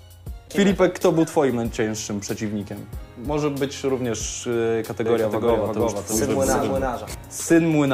Filipek, kto był twoim najcięższym przeciwnikiem? Może być również y, kategoria wagowa, to już twój Syn wybór. młynarza. Syn młynarza.